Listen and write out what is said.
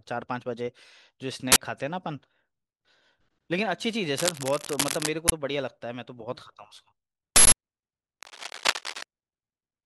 चार पाँच बजे जो स्नैक खाते हैं ना अपन लेकिन अच्छी चीज़ है सर बहुत मतलब मेरे को तो बढ़िया लगता है मैं तो बहुत खाता हूँ